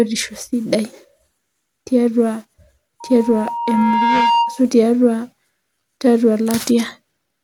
biotisho sidai. tiatua emirua. ashu tiatua elatia.